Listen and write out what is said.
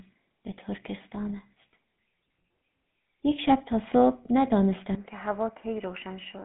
به ترکستان است. یک شب تا صبح ندانستم که هوا کی روشن شد